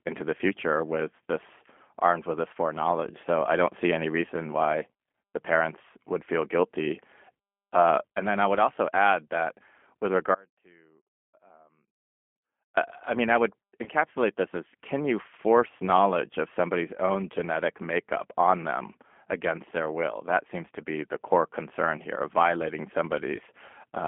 into the future with this armed with this foreknowledge. So I don't see any reason why the parents would feel guilty. Uh, and then I would also add that with regard I, I mean, I would encapsulate this as can you force knowledge of somebody's own genetic makeup on them against their will? That seems to be the core concern here of violating somebody's uh,